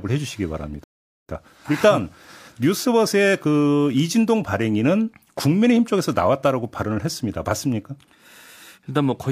해주시기 바랍니다. 일단 뉴스버스의 그 이진동 발행인은 국민의힘 쪽에서 나왔다라고 발언을 했습니다. 맞습니까? 일단 뭐